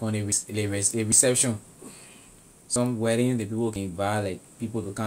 from ley re- rec- reception some wedding ley people can invite like people to come